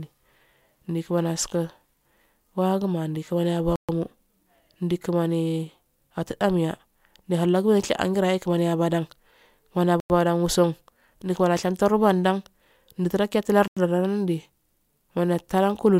kimani yaski wugamandi kimaniya yabuma, ya kimani atadenniya yihalagu mesheanguranguna'a kimaniyabadansa uwasua’ ndi kimaniyashen farbowandan ndi firakf ya tarbadan tulakiyatardiyalarndi kimaniya talukulundi